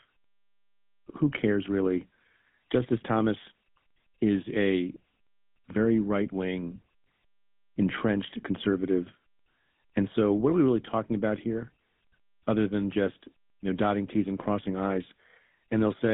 who cares really? Justice Thomas is a very right wing, entrenched conservative. And so, what are we really talking about here other than just you know, dotting T's and crossing I's? And they'll